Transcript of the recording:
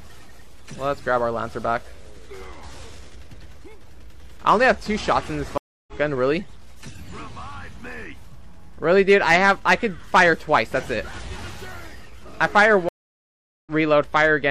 Well, let's grab our Lancer back. I only have two shots in this fucking shotgun, really? Really, dude? I have- I could fire twice, that's it. I fire once, reload, fire again,